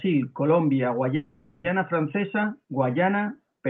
Brasil, Colombia, Guayana Francesa, Guayana,